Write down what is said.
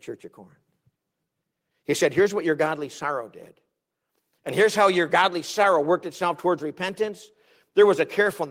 church at Corinth. He said, Here's what your godly sorrow did. And here's how your godly sorrow worked itself towards repentance there was a carefulness.